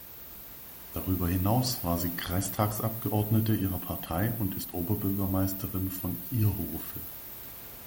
Darüber hinaus war sie Kreistagsabgeordnete ihrer Partei und ist Ortsbürgermeisterin von Ihrhove.